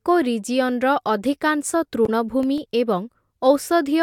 ଇକୋରିଜିଅନ୍‌ର ଅଧିକାଂଶ ତୃଣଭୂମି ଏବଂ ଔଷଧୀୟ